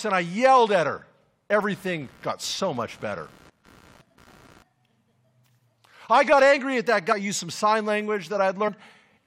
and I yelled at her. Everything got so much better. I got angry at that I used some sign language that I'd learned,